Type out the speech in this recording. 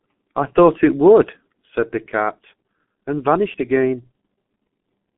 ‘I thought it would,’ said the Cat, and vanished again.